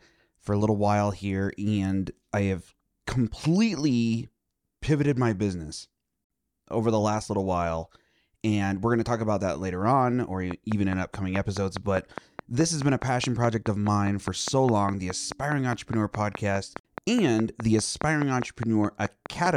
for a little while here, and I have completely pivoted my business over the last little while. And we're going to talk about that later on or even in upcoming episodes. But this has been a passion project of mine for so long the Aspiring Entrepreneur Podcast and the Aspiring Entrepreneur Academy,